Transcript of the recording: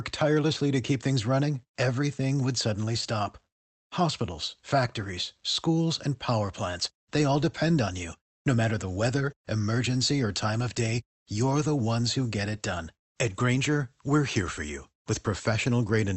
tirelessly to keep things running, everything would suddenly stop. Hospitals, factories, schools, and power plants, they all depend on you. No matter the weather, emergency, or time of day, you're the ones who get it done. At Grainger, we're here for you with professional grade